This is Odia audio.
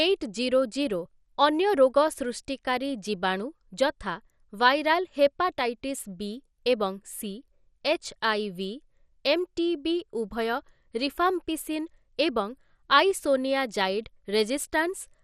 ଏଇଟ୍ ଜିରୋ ଜିରୋ' ଅନ୍ୟ ରୋଗ ସୃଷ୍ଟିକାରୀ ଜୀବାଣୁ ଯଥା ଭାଇରାଲ ହେପାଟାଇଟିସ୍ ବି ଏବଂ ସି, ଏଚ୍ଆଇଭି, ଏମ୍‌ଟିବି ଉଭୟ ରିଫାମ୍ପିସିନ୍ ଏବଂ ଆଇସୋନିଆଜାଇଡ଼ ରେଜିଷ୍ଟାନ୍ସ,